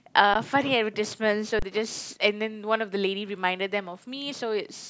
a funny advertisement so they just and then one of the lady reminded them of me so it's